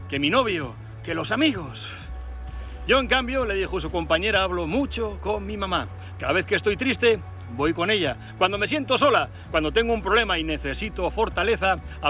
que mi novio, que los amigos. Yo en cambio, le dijo su compañera, hablo mucho con mi mamá. Cada vez que estoy triste, voy con ella. Cuando me siento sola, cuando tengo un problema y necesito fortaleza,